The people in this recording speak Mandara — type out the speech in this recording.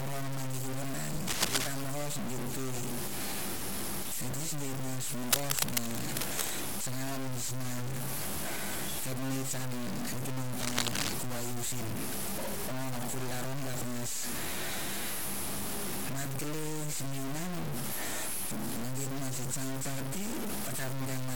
por ma git kovo da gite mongos atleast git ta mongos ve changa misna kepnits iau sihn a laron mat kelei simi unan git mas chang va chang te akap deng mat